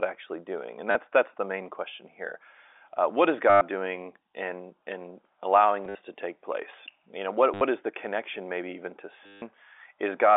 actually doing? And that's, that's the main question here. Uh, what is God doing in, in allowing this to take place? You know, what, what is the connection maybe even to sin? Is